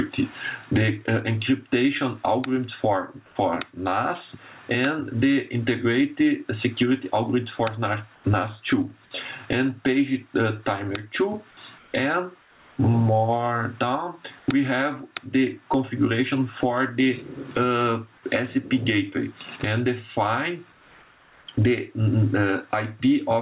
The uh, encryption algorithm for, for NAS and the integrated security algorithm for NAS2 and page uh, timer 2 and more down we have the configuration for the uh, SCP gateway and define the uh, IP of